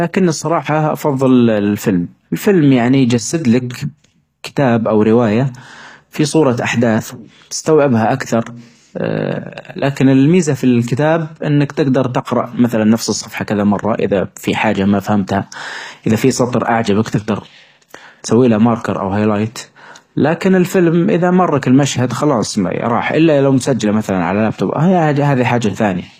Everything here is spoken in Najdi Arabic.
لكن الصراحة أفظل ال-الفيلم، الفيلم يعني يجسد لك كتاب أو رواية في صورة أحداث تستوعبها أكثر، آآ لكن الميزة في الكتاب أنك تجدر تقرأ مثلا نفس الصفحة كذا مرة إذا في حاجة ما فهمتها إذا في سطر أعجبك تجدر تسويله ماركر أو هايلايت، لكن الفيلم اذا مرك المشهد خلاص راح إلا لو مسجله مثلا على لابتوب هذي حاجة ثانية.